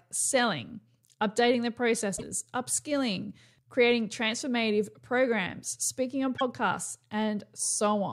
selling, updating their processes, upskilling, creating transformative programs, speaking on podcasts, and so